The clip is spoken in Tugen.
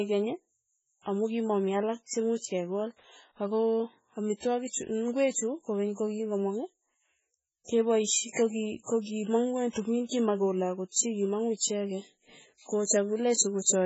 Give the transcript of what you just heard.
keny amu kimamii alak chemuuch kekool, ako amitwogik chu mm ingwek chu kokeny kokikomang kepaishe, koki kokimang'u eng' tumin kimakole akot chi, kimang'u ichekei, ko chekule chu ko choe